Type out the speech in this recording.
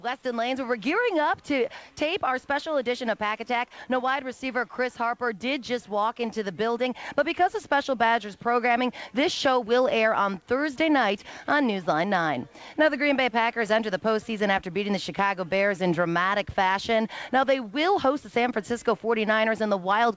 Weston Lanes where we're gearing up to tape our special edition of Pack Attack. Now, wide receiver Chris Harper did just walk into the building, but because of Special Badgers programming, this show will air on Thursday night on Newsline 9. Now, the Green Bay Packers enter the postseason after beating the Chicago Bears in dramatic fashion. Now, they will host the San Francisco 49ers in the wild